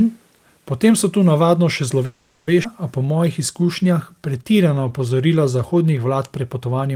'Potem so tu navadno še zlovešča, a, po mojih izkušnjah, pretirana opozorila zahodnih vlad pred potovanjem